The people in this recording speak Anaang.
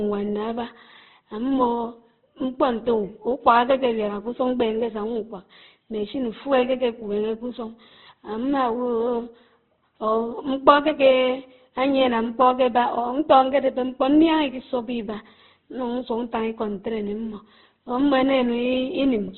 ágwòwán nábá, ámmò mkpóntòn, ùkwak ákéké wíárá kùsùñ kpé ñké sáñá ùkwák, machine fuel àkéké kwéné kùsùñ mkpó kéké or ákéké ná mkpó ákébá or ñtó áñkédéhé mkpó ñníañá íkísóbó íbá ñnùñ ñsùñ ñté íkó ntéré ne mmó, ámmó éná nùñ ínún,